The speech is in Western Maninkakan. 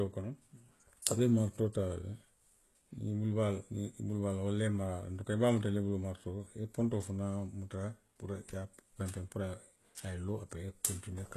kono. i be maaritoo taa la le, niŋ i bulu baa loŋ, i bulu baa, walla maraa antukaa i be a muta la le, maaritoo, i ye powentoo fanaŋ muta, puru i ye, ka a penpeŋ, puru a ye muta, a ye loo, aperee i ye kontinuyee ka